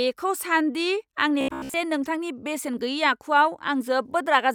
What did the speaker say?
बेखौ सान दि आंनि फारसे नोंथांनि बेसेन गैयै आखुआव आं जोबोद रागा